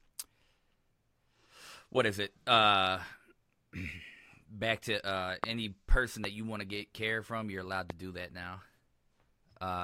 what is it? Uh, back to uh, any person that you want to get care from, you're allowed to do that now. Uh,